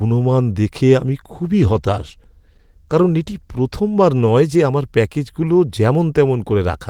গুণমান দেখে আমি খুবই হতাশ, কারণ এটা প্রথমবার নয় যে আমার প্যাকেজগুলো যেমন তেমন করে রাখা